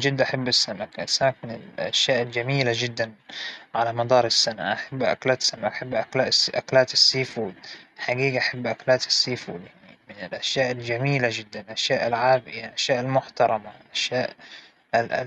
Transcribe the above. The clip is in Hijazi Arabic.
الفضاء والفضول وأبى أعرف وش فى فوق وهذى الشغلات، أعتقد إنى راح ساويها هكذا، لو إنى إجاتنى الفرصة- الفرصة للسفر للفضاء، أى بعتقد راح أنتهزها وراح أسافر، على الأقل بتفرج على كوكب الأرض